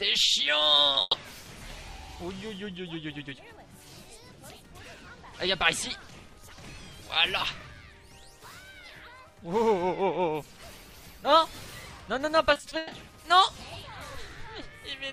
T'es chiant Allez, viens par ici. Voilà. Oh oh, oh, oh, oh, Non Non, non, non, pas ce truc Non Il